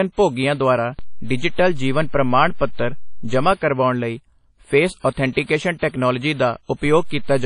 ਭੋਗੀਆਂ ਦੁਆਰਾ ਡਿਜੀਟਲ ਜੀਵਨ ਪ੍ਰਮਾਣ ਪੱਤਰ ਜਮ੍ਹਾਂ ਕਰਵਾਉਣ ਲਈ ਫੇਸ ਔਥੈਂਟੀਕੇਸ਼ਨ ਟੈਕਨੋਲੋਜੀ ਦਾ ਉਪਯੋਗ ਕੀਤਾ